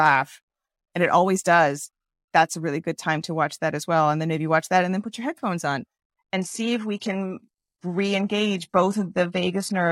laugh. And it always does. That's a really good time to watch that as well. And then maybe watch that and then put your headphones on and see if we can re engage both the vagus nerve